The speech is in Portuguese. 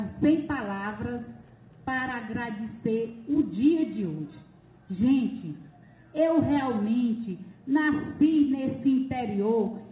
sem palavras para agradecer o dia de hoje. Gente, eu realmente nasci nesse interior